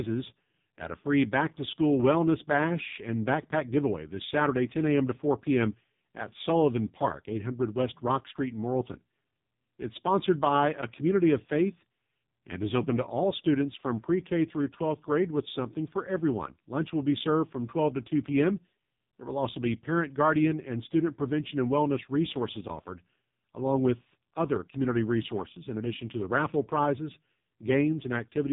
prizes at a free back to school wellness bash and backpack giveaway this Saturday, 10 a.m. to 4 p.m. at Sullivan Park, 800 West Rock Street Morrilton. It's sponsored by a community of faith and is open to all students from pre K through 12th grade with something for everyone. Lunch will be served from 12 to 2 p.m. There will also be parent, guardian, and student prevention and wellness resources offered, along with other community resources in addition to the raffle prizes games, and activities